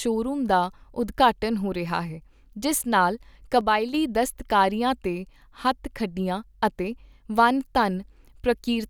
showroom ਦਾ ਉਦਘਾਟਨ ਹੋ ਰਿਹਾ ਹੈ, ਜਿਸ ਨਾਲ ਕਬਾਇਲੀ ਦਸਤਕਾਰੀਆਂ ਤੇ 'ਹੱਥ-ਖੱਡੀਆਂ' ਅਤੇ 'ਵਨ ਧਨ' ਪ੍ਰਕੀਰਤਕ